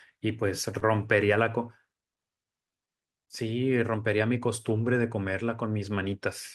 y pues rompería la co- sí, rompería mi costumbre de comerla con mis manitas.